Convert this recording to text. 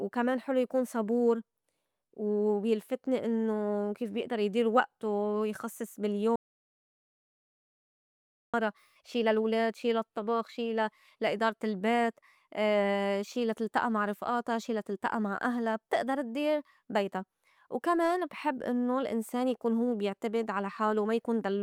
وكمان حلو يكون صبور وبيلفتني إنّو كيف بيئدر يدير وئتو يخصّص باليوم بنهارا شي للولاد، شي للطّبخ، شي لا- لا إدارة البيت، شي لا تلتئى مع رفئاتا، شي لا تلتئى مع أهلا بتئدر تدير بيتا، وكمان بحب إنّو الإنسان يكون هوّ بيعتمد على حالو ما يكون دلّوع